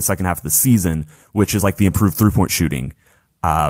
second half of the season which is like the improved three point shooting um